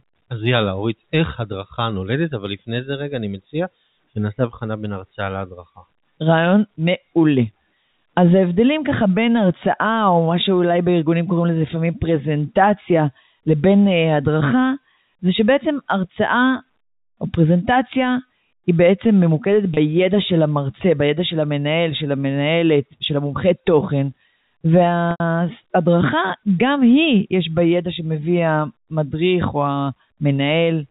אז יאללה, אורית, איך הדרכה נולדת? אבל לפני זה רגע אני מציע שנעשה הבחנה בין הרצאה להדרכה. רעיון מעולה. אז ההבדלים ככה בין הרצאה, או מה שאולי בארגונים קוראים לזה לפעמים פרזנטציה, לבין אה, הדרכה, זה שבעצם הרצאה או פרזנטציה היא בעצם ממוקדת בידע של המרצה, בידע של המנהל, של המנהלת, של המומחה תוכן. וההדרכה, גם היא, יש בה ידע שמביא המדריך או המנהל